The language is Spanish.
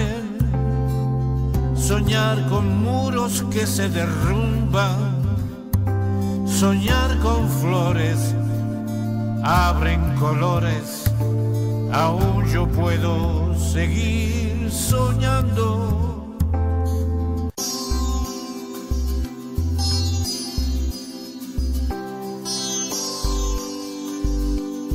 soñar con muros que se derrumban, soñar con flores, abren colores, aún yo puedo seguir soñando